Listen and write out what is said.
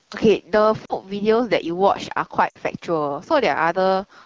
okay the food videos that you watch are quite factual so there are other